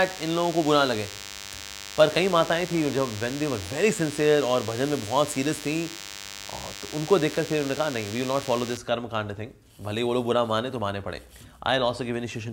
that इन लोगों को बुरा लगे पर कई माताएं थी जब when they were very sincere और भजन में बहुत सीरियस थी तो उनको देखकर फिर उन्होंने कहा नहीं we will not follow this कर्म कांड थिंग भले वो लोग बुरा माने तो माने पड़े I'll also give initiation